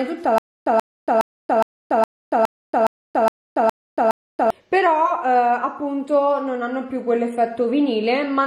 tutta la però eh, appunto non hanno più quell'effetto vinile ma